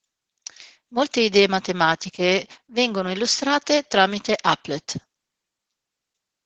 Molte idee matematiche vengono illustrate tramite applet.